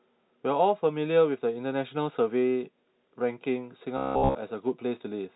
we're all familiar with the international survey ranking Singapore as a good place to live